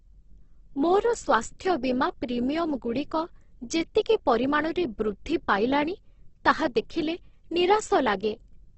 ମୋର ସ୍ୱାସ୍ଥ୍ୟ ବୀମା ପ୍ରିମିୟମ୍‌ଗୁଡ଼ିକ ଯେତିକି ପରିମାଣରେ ବୃଦ୍ଧି ପାଇଲାଣି, ତାହା ଦେଖିଲେ ନିରାଶ ଲାଗେ।